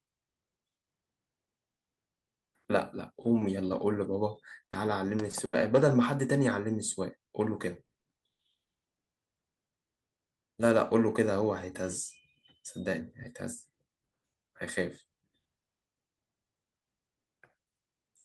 لا لا قوم يلا قول لبابا تعالى علمني السواقة بدل ما حد تاني يعلمني السواقة قول له كده لا لا قول له كده هو هيتهز صدقني هيتهز هيخاف